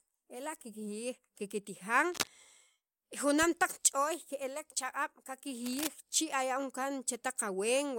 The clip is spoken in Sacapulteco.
ela' kikjiyij kiktijan junaam taq ch'ooy ke'elek ch'aq'ab' chi ayam kaan chetaq aween